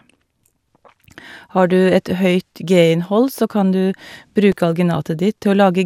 Har du et høyt G-innhold, så kan du bruke alginatet ditt til å lage